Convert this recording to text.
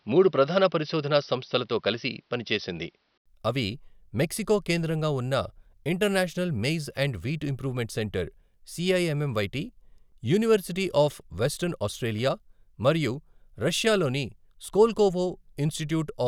మూడు ప్రధాన పరిశోధనా సంస్థలతో కలిసి పనిచేసింది, అవి మెక్సికో కేంద్రంగా ఉన్న International Maize and Wheat Improvement Centre, CIMMYT, University of Western Australia, మరియు రష్యాలోని స్కోల్కోవో ఇన్స్టిట్యూట్